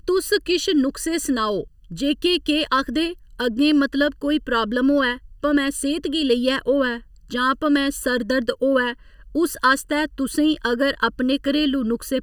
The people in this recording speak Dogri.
तुस किश नुक्से सुनाओ जेह्‌के केह् आखदे अग्गें मतलब कोई प्राब्लम होऐ भमै सेह्‌त गी लेइऐ होऐ जां भमै सर दर्द होऐ उस आस्तै तुसें ई अगर अपने घरेलू नुक्से